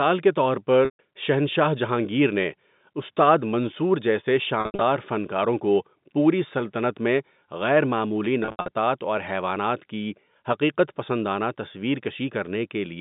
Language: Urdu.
مثال کے طور پر، شہنشاہ جہانگیر نے استاد منصور جیسے شاندار فنکاروں کو پوری سلطنت میں غیر معمولی نباتات اور حیوانات کی حقیقت پسندانہ تصویر کشی کرنے کے لیے